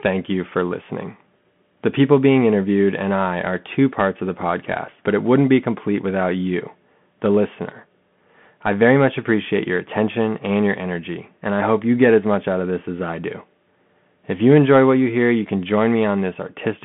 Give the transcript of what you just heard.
thank you for listening. The people being interviewed and I are two parts of the podcast, but it wouldn't be complete without you, the listener. I very much appreciate your attention and your energy, and I hope you get as much out of this as I do. If you enjoy what you hear, you can join me on this artistic